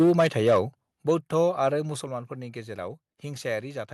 मायथाइआव बौद्ध' आरो मुसलमानफोरनि गेजेराव हिंसायारि जाथाइ